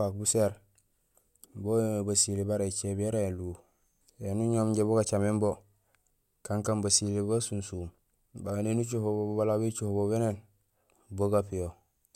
buséér bo boomé basilé bara écééb yara éluw. Ēni uñowoom injé bo gacaméén bo kankaan basilé basunsuum, baan éni ucoho bo bala bécoho bénéén bo gapiyo,